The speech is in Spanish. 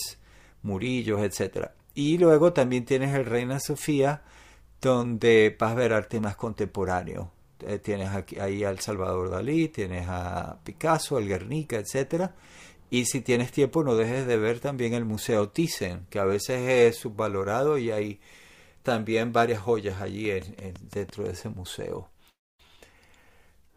Murillo, etcétera. Y luego también tienes el Reina Sofía, donde vas a ver arte más contemporáneo. Eh, tienes aquí, ahí al Salvador Dalí, tienes a Picasso, al Guernica, etcétera. Y si tienes tiempo, no dejes de ver también el Museo Thyssen, que a veces es subvalorado y hay también varias joyas allí en, en- dentro de ese museo.